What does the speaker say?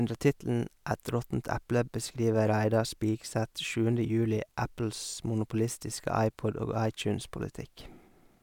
Under tittelen "Et råttent eple" beskriver Reidar Spigseth 7. juli Apples monopolistiske iPod- og iTunes-politikk.